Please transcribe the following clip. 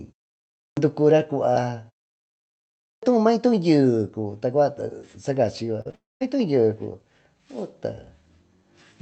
ducura cuba tuu mayuvi tu ye uta